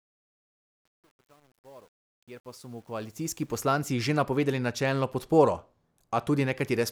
Zakon je še v postopku v državnem zboru, kjer pa so mu koalicijski poslanci že napovedali načelno podporo, a tudi nekatere